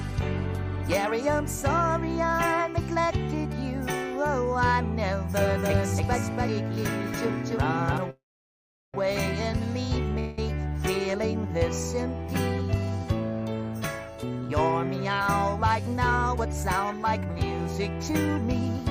Gary, I'm sorry I neglected you. Oh, I never expected you to run away and leave me feeling this empty. now would sound like music to me.